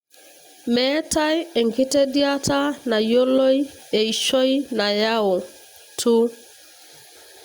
metae enkitediata nayioloi eishoi nayau TO.